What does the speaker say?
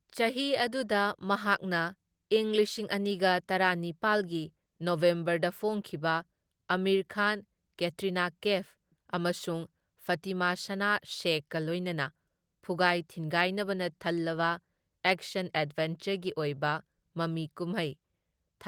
ꯆꯍꯤ ꯑꯗꯨꯗ, ꯃꯍꯥꯛꯅ ꯏꯪ ꯂꯤꯁꯤꯡ ꯑꯅꯤꯒ ꯇꯔꯥꯅꯤꯄꯥꯜꯒꯤ ꯅꯕꯦꯝꯕꯔꯗ ꯐꯣꯡꯈꯤꯕ ꯑꯃꯤꯔ ꯈꯥꯟ, ꯀꯦꯇ꯭ꯔꯤꯅꯥ ꯀꯦꯐ ꯑꯃꯁꯨꯡ ꯐꯇꯤꯃꯥ ꯁꯅꯥ ꯁꯦꯈꯀ ꯂꯣꯏꯅꯅ ꯐꯨꯒꯥꯏ ꯊꯤꯟꯒꯥꯏꯅꯕꯅ ꯊꯜꯂꯕ ꯑꯦꯛꯁꯟ ꯑꯦꯗꯚꯦꯟꯆꯔꯒꯤ ꯑꯣꯏꯕ ꯃꯃꯤ ꯀꯨꯝꯍꯩ